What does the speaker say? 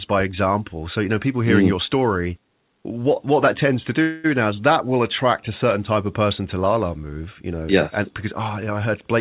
by example. So you know, people hearing mm. your story, what what that tends to do now is that will attract a certain type of person to Lalamove. You know, yes, and because oh, you know, I heard Blake's